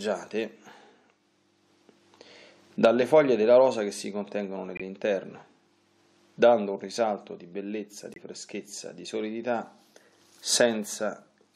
simboleggiate dalle foglie della rosa che si contengono nell'interno, dando un risalto di bellezza, di freschezza, di solidità, senza